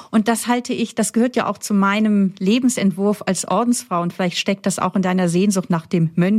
Und das halte ich, das gehört ja auch zu meinem Lebensentwurf als Ordensfrau. Und vielleicht steckt das auch in deiner Sehnsucht nach dem Mönch